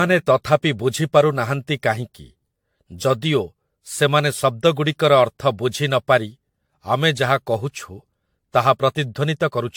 ତଥାପି ବୁଝିପାରୁ ନାହାଁନ୍ତି କାହିଁକି, ଯଦିଓ, ସେମାନେ ଶବ୍ଦଗୁଡ଼ିକର ଅର୍ଥ ବୁଝି ନପାରି ଆମେ ଯାହା କହୁଛୁ ତାହା ପ୍ରତିଧ୍ୱନିତ କରୁଛନ୍ତି